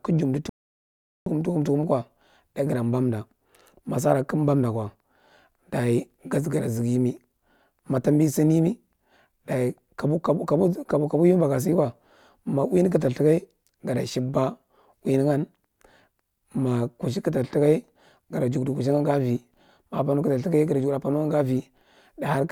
kagu jumdin thukum, thukum thukum, ko daye guuta banal mafarakagu bans ko daye gata zikyem ma tambi sin